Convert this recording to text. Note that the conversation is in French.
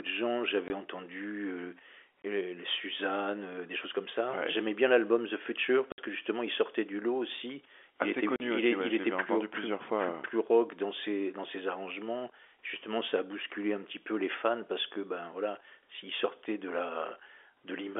de gens, j'avais entendu... Euh, les, Suzanne, euh, des choses comme ça. J'aimais bien l'album The Future parce que justement il sortait du lot aussi. Il était, connu il, aussi, il, était plusieurs fois. Plus, rock dans ses, dans ses arrangements. Justement, ça a bousculé un petit peu les fans parce que ben voilà, s'il sortait de la de l'image